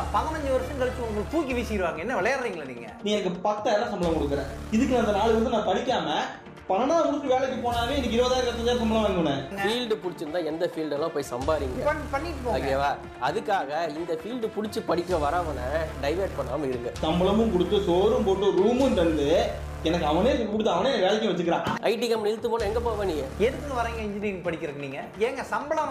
பதினஞ்சு வருஷம் கழிச்சு உங்களுக்கு தூக்கி வீசிடுவாங்க என்ன விளையாடுறீங்களா நீங்க நீ எனக்கு பத்தாயிரம் சம்பளம் கொடுக்குறேன் இதுக்கு அந்த நாள் வந்து நான் படிக்காம பணம் வகுப்பு வேலைக்கு போனாவே எனக்கு இருபதாயிரம் இருபத்தஞ்சாயிரம் சம்பளம் வாங்கினேன் ஃபீல்டு பிடிச்சிருந்தா எந்த ஃபீல்டெல்லாம் போய் சம்பாதிங்க ஓகேவா அதுக்காக இந்த ஃபீல்டு பிடிச்சி படிக்க வரவனை டைவெர்ட் பண்ணாமல் இருங்க சம்பளமும் கொடுத்து சோறும் போட்டு ரூமும் தந்து எனக்கு அவனே கொடுத்து அவனே வேலைக்கு வச்சுக்கிறான் ஐடி கம்பெனி இழுத்து போனா எங்க போவ நீங்க எதுக்கு வரீங்க இன்ஜினியரிங் படிக்கிறதுக்கு நீங்க ஏங்க சம்பளம்